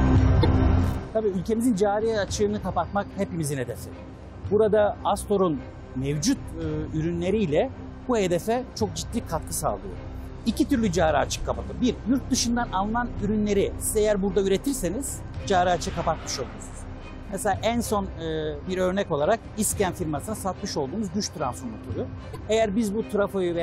Tabii ülkemizin cari açığını kapatmak hepimizin hedefi. Burada Astor'un mevcut e, ürünleriyle bu hedefe çok ciddi katkı sağlıyor iki türlü cari açık kapatır. Bir, yurt dışından alınan ürünleri siz eğer burada üretirseniz cari açık kapatmış olursunuz. Mesela en son e, bir örnek olarak İsken firmasına satmış olduğumuz güç transformu turu. Eğer biz bu trafoyu